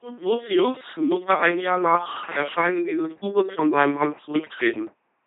Vossius musste ein Jahr nach Erscheinen dieses Buches von seinem Amt zurücktreten.